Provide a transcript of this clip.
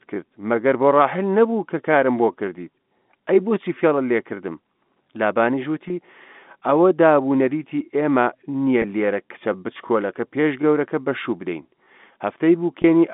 کرد مەگەر بۆ ڕاحل نەبوو کە کارم بۆ کردیت ئەی بۆچی فێڵە لێکردم لابانی ژووتی ئەوە دابوونەریتی ئێمە نییە لێرە کچە بچکۆلەکە پێش گەورەکە بەشوو بدەین هەفتەی بووکێنی